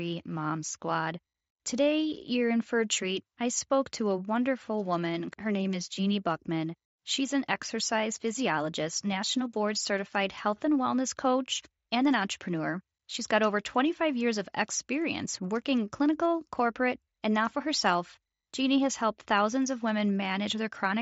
Mom Squad. Today, you're in for a treat. I spoke to a wonderful woman. Her name is Jeannie Buckman. She's an exercise physiologist, national board certified health and wellness coach, and an entrepreneur. She's got over 25 years of experience working clinical, corporate, and now for herself. Jeannie has helped thousands of women manage their chronic